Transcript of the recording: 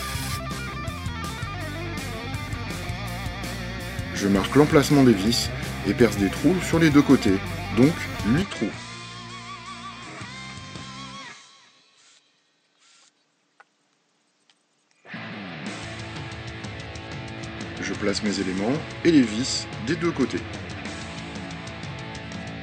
Je marque l'emplacement des vis et perce des trous sur les deux côtés, donc 8 trous. Je place mes éléments et les vis des deux côtés.